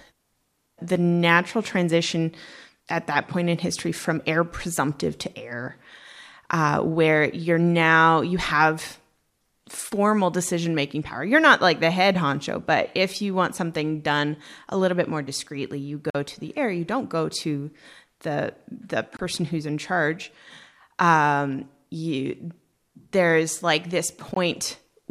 the natural transition at that point in history from heir presumptive to heir, uh, where you're now, you have formal decision making power. You're not like the head honcho, but if you want something done a little bit more discreetly, you go to the heir. You don't go to the the person who's in charge. Um, you there's like this point